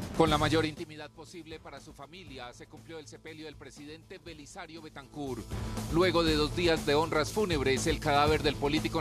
Con la mayor intimidad posible para su familia, se cumplió el sepelio del presidente Belisario Betancur. Luego de dos días de honras fúnebres, el cadáver del político